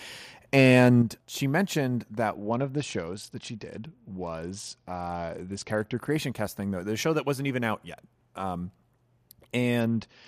And she mentioned that one of the shows that she did was uh, this character creation cast thing, though, the show that wasn't even out yet. Um, and